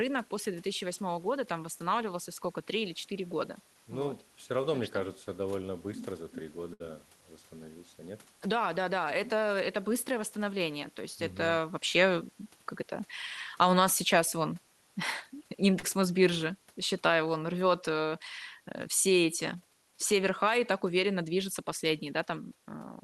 рынок после 2008 года там восстанавливался сколько, 3 или 4 года. Ну, вот. все равно, мне кажется, довольно быстро за три года восстановился, нет? Да, да, да. Это, это быстрое восстановление. То есть угу. это вообще как это. А у нас сейчас вон индекс Мосбиржи, считаю, он рвет э, э, все эти все верха и так уверенно движется последний, да, там, э,